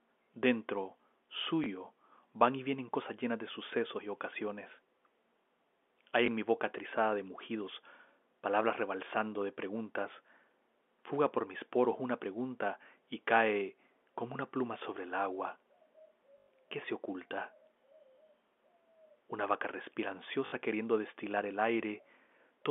Dentro, suyo, van y vienen cosas llenas de sucesos y ocasiones. Hay en mi boca trizada de mugidos, palabras rebalsando de preguntas, Fuga por mis poros una pregunta y cae como una pluma sobre el agua. ¿Qué se oculta? Una vaca respira ansiosa queriendo destilar el aire.